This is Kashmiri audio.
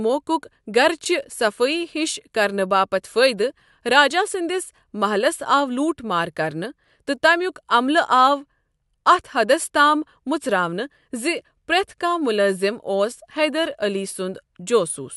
موقعُک گرٕچہِ صفٲی ہِش كرنہٕ باپت فٲیدٕ راجا سٕنٛدِس محلس آو لوٗٹھ مار كرنہٕ، تہٕ تمیک عملہٕ آو اتھ حدس تام مو٘ژراونہٕ زِ پریتھ كانہہ مُلٲزم اوس حیدر علی سنٛد جوسوُس